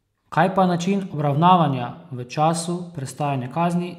Kaj pa način obravnavanja v času prestajanja kazni,